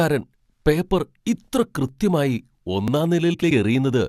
paper ഇത്ര കൃത്യമായി ഒന്നാം നിലയിലേക്ക് എറിയുന്നത്